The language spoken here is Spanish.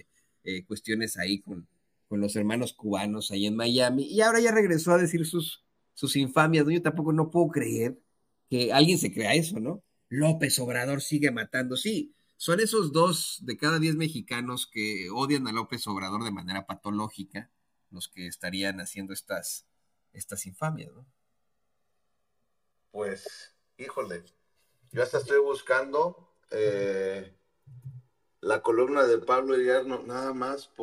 eh, cuestiones ahí con, con los hermanos cubanos ahí en Miami. Y ahora ya regresó a decir sus, sus infamias. Yo tampoco no puedo creer que alguien se crea eso, ¿no? López Obrador sigue matando. Sí, son esos dos de cada diez mexicanos que odian a López Obrador de manera patológica los que estarían haciendo estas, estas infamias, ¿no? pues, híjole, yo hasta estoy buscando eh, la columna de Pablo Iriar, nada más por